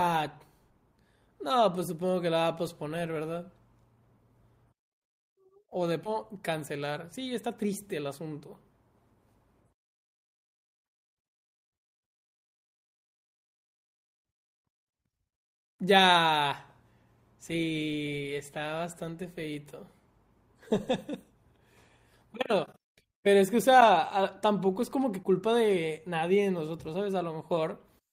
No, pues supongo que la va a posponer, ¿verdad? O de plano cancelar. Sí, está triste el asunto. Ya. Sí, está bastante feito. Bueno, pero es que, o sea, a- tampoco es como que culpa de nadie de nosotros, ¿sabes? A lo mejor